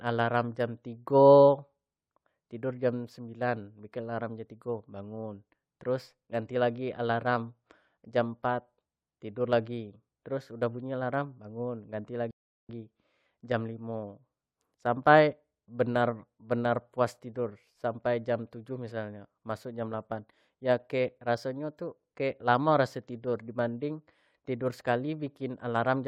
alarm jam 03. 00 tidur jam 09. 00 bikin alarm jadi kok bangun terus ganti lagi alarm jam 04. 00 tidur lagi terus udah bunyi alarm bangun ganti lagi jam 05. 00 sampai benar benar puas tidur sampai jam 7 misalnya masuk jam 08. 00 ya kek rasanya tuh kayak lama rasa tidur di banting tidur sekali bikin alarm